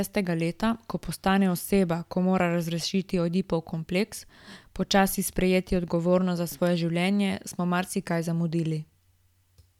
šestega leta, ko postane oseba, ko mora razrešiti Ojdipov kompleks, počasi sprejeti odgovornost za svoje življenje, smo marsikaj zamudili.